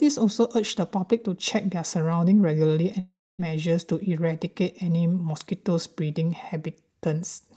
also urge the public to check their surroundings regularly and measures to eradicate any mosquito breeding habitats